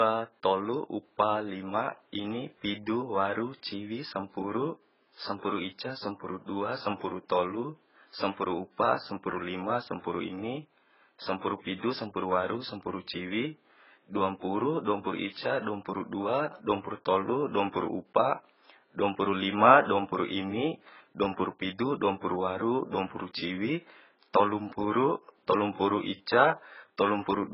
tolu upa lima ini pidu waru ciwi sampuru sampuru ica sampuru dua sampuru tolu sampuru upa sampuru lima sampuru ini sampuru pidu sampuru waru sampuru ciwi dua mpuru dua mpuru ica dua mpuru dua dua mpuru tolu dua mpuru upa dua mpuru lima dua mpuru ini dua mpuru pidu dua mpuru waru dua mpuru ciwi tolu mpuru tolu mpuru ica tolu mpuru